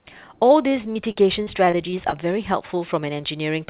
all these mitigation strategies are very helpful from an engineering